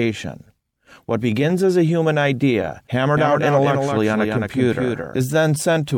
replication. What begins as a human idea, hammered out intellectually on a computer, is then sent to